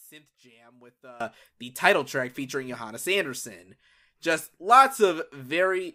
synth jam with uh, the title track featuring Johannes Andersson. Just lots of very,